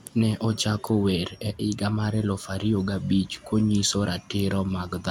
Ne ochako wer e higa mar 2005 konyiso ratiro mag